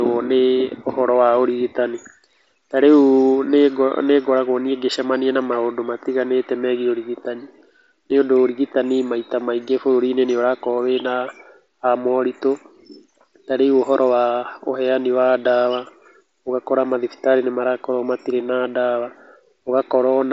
nĩ ũhoro wa ũrigitani. Tau rĩu nĩngoragwo niĩ ngĩcamania na maũndũ matiganĩte megiĩ ũrigitani. Nĩundũ ũrigitani maita maingĩ bũrũri-inĩ nĩũrakorwo wĩna morito. Ta rĩu uhoro wa ũheani wa ndawa. Ugakora mathibitarĩ nĩ marakorwo matirĩ na ndawa. Ũgakora